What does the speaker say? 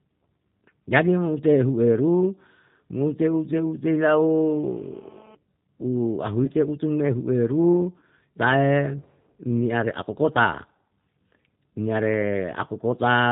jadi muuteru heru um te ute ute ute lao u au hute um meru tae um yare ahu kota, yare ahu kota